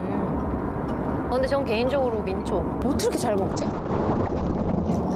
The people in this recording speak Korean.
어, 근데 전 개인적으로 민초 어떻게 이렇게 잘 먹지?